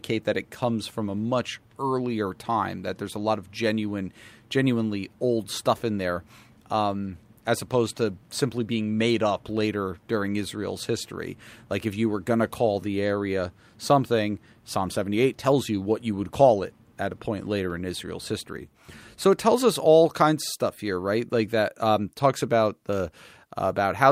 indicate that it comes from a much earlier time that there's a lot of genuine genuinely old stuff in there um, as opposed to simply being made up later during Israel's history. Like if you were going to call the area something, Psalm 78 tells you what you would call it at a point later in Israel's history. So it tells us all kinds of stuff here, right? Like that um, talks about the about how